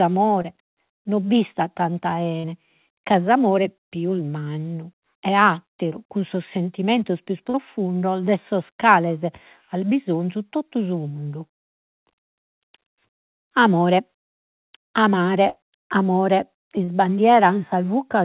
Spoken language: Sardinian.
amore no b'istat tantu ca s'amore pius mannu, e atteru, cun sos sentimentos pius prufundos, de sos cales at bisonzu totu su mundu. Amore. Amare, amore, isbandieran sas buccas